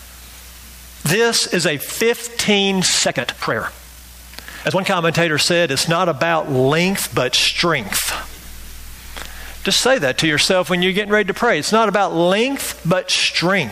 This is a 15 second prayer. As one commentator said, it's not about length, but strength. Just say that to yourself when you're getting ready to pray. It's not about length, but strength.